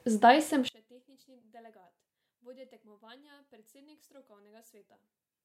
Zdaj sem še tehnični delegat, vodja tekmovanja, predsednik strokovnega sveta.